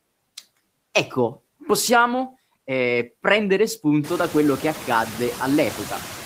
Ecco, possiamo eh, prendere spunto da quello che accadde all'epoca